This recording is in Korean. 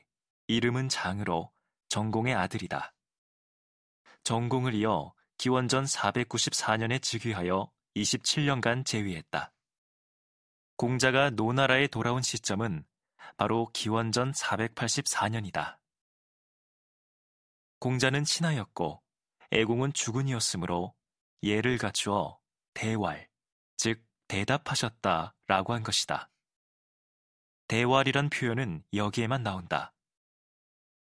이름은 장으로 정공의 아들이다. 정공을 이어 기원전 494년에 즉위하여 27년간 재위했다. 공자가 노나라에 돌아온 시점은 바로 기원전 484년이다. 공자는 신하였고 애공은 주군이었으므로 예를 갖추어 대왈, 즉 대답하셨다 라고 한 것이다. 대왈이란 표현은 여기에만 나온다.